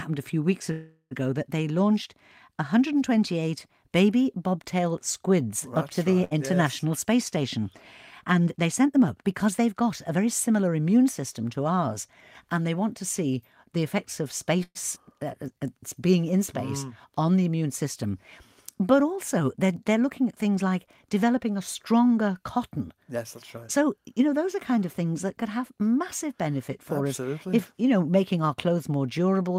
happened a few weeks ago that they launched 128 baby bobtail squids up to the right, International yes. Space Station. And they sent them up because they've got a very similar immune system to ours and they want to see the effects of space, uh, uh, uh being in space, mm. on the immune system. But also, they're, they're looking at things like developing a stronger cotton. Yes, that's right. So, you know, those are kind of things that could have massive benefit for Absolutely. us. If, you know, making our clothes more durable,